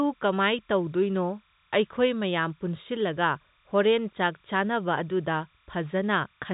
ꯀꯃꯥꯏ ꯇꯧꯗꯣꯏꯅꯣ? ꯑꯩꯈꯣꯏ ꯃꯌꯥꯝ ꯄꯨꯟꯁꯤꯜꯂꯒ ꯍꯣꯔꯦꯟ ꯆꯥꯛ ꯆꯥꯟꯅꯕ ꯑꯗꯨꯗ ꯐꯖꯅ